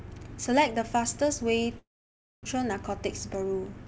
Select The fastest Way Central Narcotics Bureau